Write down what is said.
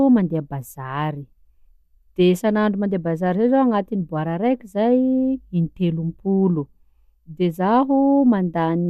mandeha bazary, d isan'andro mandeha bazary io aho agnatiny boira araiky izay in-telom-polo, d zaho mandany